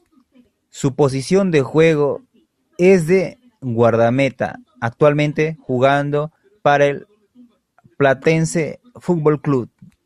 Su posición de juego es de guardameta, actualmente jugando para Platense Fútbol Club.